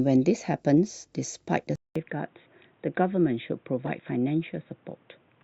when this happens despite the safeguards the Government should provide financial support